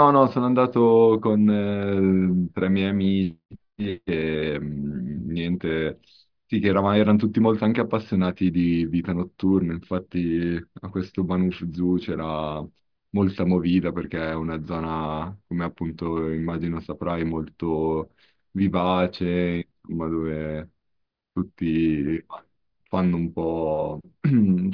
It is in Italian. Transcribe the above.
no, no, sono andato con eh, tre miei amici e mm, niente, sì, che eravamo- erano tutti molto anche appassionati di vita notturna, infatti a questo Banuf Zoo c'era molta movida perché è una zona, come appunto immagino saprai, molto vivace, insomma, dove tutti fanno un po'... cioè,